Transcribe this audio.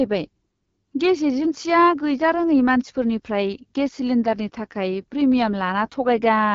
आन्दायबाय, gas एजेन्सिआ गैजारोङै मानसिफोरनिफ्राय गेस सिलिन्डारनि थाखाय प्रिमियाम लाना थगायगासिनो